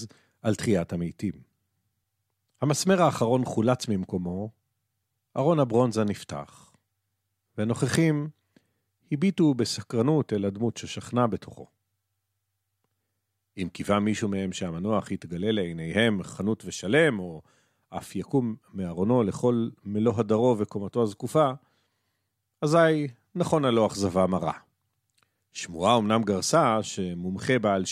על תחיית המתים. המסמר האחרון חולץ ממקומו, ארון הברונזה נפתח, ונוכחים הביטו בסקרנות אל הדמות ששכנה בתוכו. אם קיווה מישהו מהם שהמנוח יתגלה לעיניהם חנות ושלם, או אף יקום מארונו לכל מלוא הדרו וקומתו הזקופה, אזי נכונה לו אכזבה מרה. שמועה אמנם גרסה שמומחה בעל